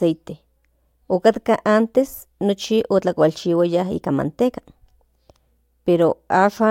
aceite otkatka antes nochi otlakualchihuaya nika manteca pero ashan